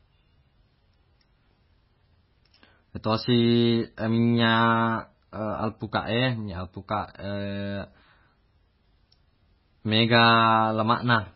yetosi minynyaq alpukaq e minynyaq alpukaq mega lemaq na